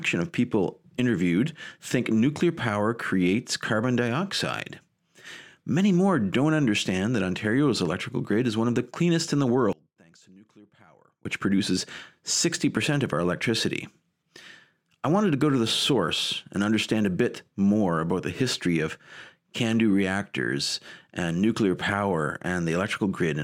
of people interviewed think nuclear power creates carbon dioxide. Many more don't understand that Ontario's electrical grid is one of the cleanest in the world thanks to nuclear power, which produces 60% of our electricity. I wanted to go to the source and understand a bit more about the history of CANDU reactors and nuclear power and the electrical grid in